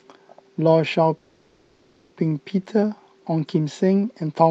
Law Shau Ping Peter Ong Kim Seng and